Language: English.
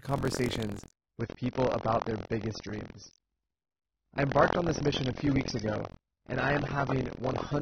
conversations with people about their biggest dreams. I embarked on this mission a few weeks ago and I am having 100